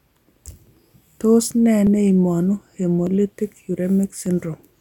Tos ne neimonu hemolytic uremic syndrome?